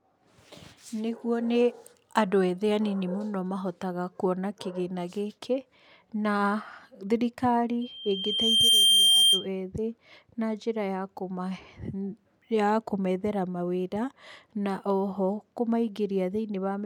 Nĩguo nĩ andũ ethĩ anini mũno mahotaga kuona kĩgĩna gĩkĩ, na thirikari ĩngĩteithĩrĩria andũ ethĩ na njĩra ya kũmethera mawĩra na oho kũmaingĩria thĩinĩ wa